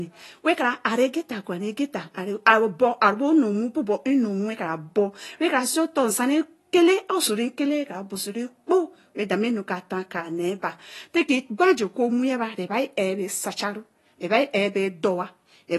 ni, weh kara aru ayeta gwaru ageta. kare boo weh kara si otor. Nsa se kele bara ra kpoo weh dama nu kara ne ba tina ki rebere á r